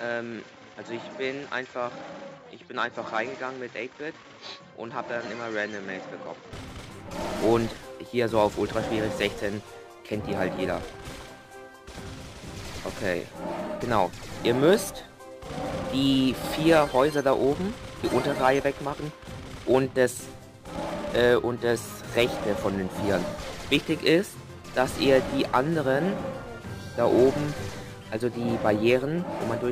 Ähm, also ich bin einfach, ich bin einfach reingegangen mit 8-Bit und habe dann immer Random Mails bekommen. Und hier so auf Ultra Schwierig 16 kennt die halt jeder. Okay, genau. Ihr müsst die vier Häuser da oben, die untere Reihe wegmachen und das äh, und das rechte von den vieren. Wichtig ist, dass ihr die anderen da oben, also die Barrieren, wo man